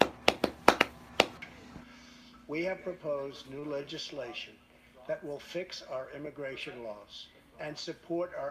We have proposed new legislation that will fix our immigration laws and support our